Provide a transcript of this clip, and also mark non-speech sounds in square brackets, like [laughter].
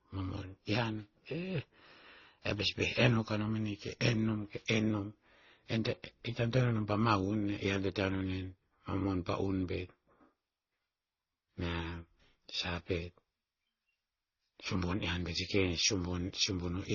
o momon ian, eh! E pasi pa'eh en akuk anom manih ke en nom- ke en nom. En, e to hikta antoen nom pa mahun. Ian to te ano nen. Momon pa'un pet. Mea sah pet. Subon ian pet [unintelligible] subon- subon o